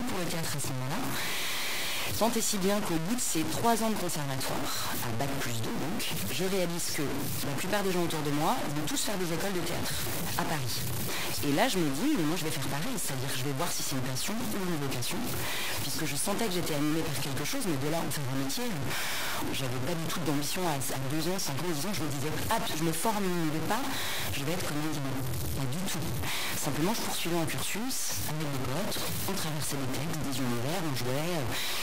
pour le théâtre à ce moment-là. Tant et si bien qu'au bout de ces trois ans de conservatoire, à bac plus 2 donc, je réalise que la plupart des gens autour de moi vont tous faire des écoles de théâtre, à Paris. Et là, je me dis, mais moi, je vais faire pareil, c'est-à-dire que je vais voir si c'est une passion ou une vocation, puisque je sentais que j'étais animée par quelque chose, mais de là en faire un métier, euh, j'avais pas du tout d'ambition à, deux ans, cinq ans, dix ans. Je me disais, je me formulais pas, je vais être comédienne. Pas du tout. Simplement, je poursuivais un cursus avec des potes. On traversait des textes, des univers, on jouait, euh,